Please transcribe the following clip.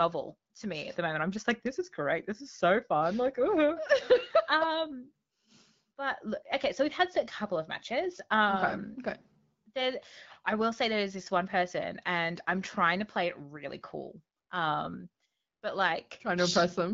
novel to me at the moment. I'm just like this is great. This is so fun. Like ooh. um but look, okay, so we've had a couple of matches. Um okay. okay. There, I will say there is this one person, and I'm trying to play it really cool. Um, but like trying to impress sh- them.